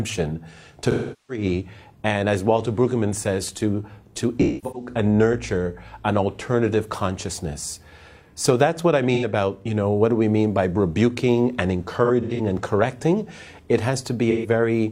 redemption, to curry, and as Walter Brueggemann says, to, to evoke and nurture an alternative consciousness. So that's what I mean about, you know, what do we mean by rebuking and encouraging and correcting? It has to be very